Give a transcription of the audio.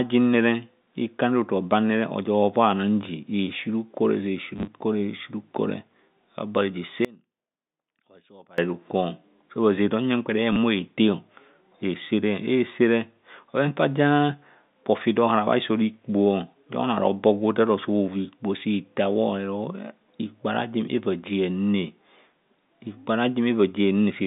jim nre ji kani tutu obam oja ovoi anaag ji se esi ruko. Se esi ruko se esi ruko so oba reje sen ovaare ruko. Sa bhazeb do. Huyang kwe era ehumo ete bhoven fa ja. Bhofi do rahara. Bhaiso ora ikpoho. Ja onoo a robor. Gwere o thaaro. So ovua ikpoho sa. Ithabho, ero hao, ikpoho. Ara jim eva ji hanneng ikpoho ara jim. Era ji hanneng sa